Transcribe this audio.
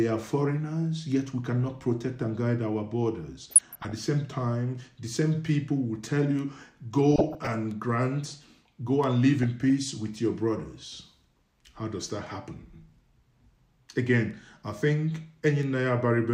are foreigners, yet we cannot protect and guide our borders. At the same time, the same people will tell you, go and grant, go and live in peace with your brothers. How does that happen? Again, I think Enyinnaya Baribe